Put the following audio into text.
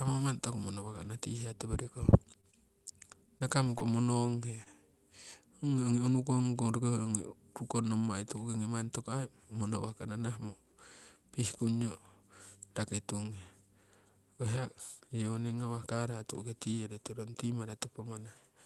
manni toku monowakana tii hiya tiworiko nakamoko mononghee ongi ogii unukongiko roki hoo ogii. urukong nommai tu'ki manni toku aii monowakana. Nahamo pihkunyo rakitunghee hoo hiya yewoning ngawah karaa tu'uki tiyori turong timara topo manah